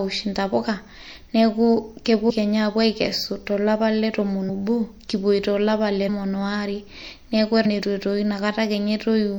aawosh intapuka neeku kepuoi kenya aapuo aikesu tolapa le tomon oobo kipuoito olapa le tomon waare neeku etu etoyu inakata kenya etoyu